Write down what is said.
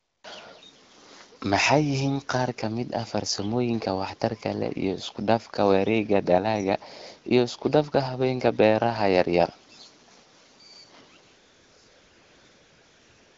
Maxey yihin qaar ka mid ah farsamoyinka wax tarka leh iyo iskudafka warega dalaga iyo isku dafka hawenka beraha yaryar.